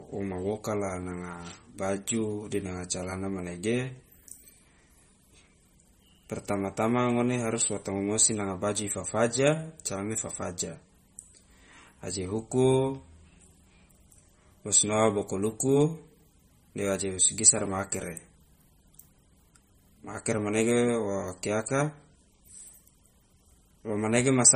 woma wokala nanga baju de nanga calana manege pertama tama ngone harus wa tongomu osi nanga baju ifafaja calana ifafaja aje huku wosnoa bokol uku de aje wosgisara ma akere maakere manege wokiaka lo manege ma